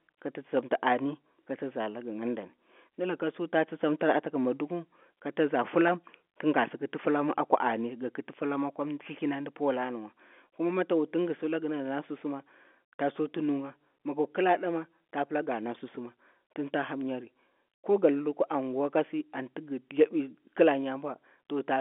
kata tsimta ani, ka zalagu ngandani. Ntakda tswa. ta tsimtari ata ƙuma dugu kata zali fulan tinga si ƙutu fulam akwa ani, ga ƙuti fulan akwa thlili akwa nati gu pulani wa. ƙuma mta wutunkha gu sithla gunana susum ta tsuktnu kha. magar ƙladawa tah pala gah na susuma. tin ta ha miyari ƙu gan lukwa angu kasi anti gu kalah nyanbwa to.